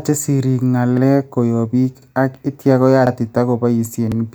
siriik ng�aleb koyob biik ak itya koyatita koboisien